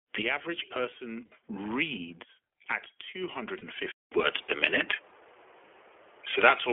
the average person reads at 250 words per minute. So that's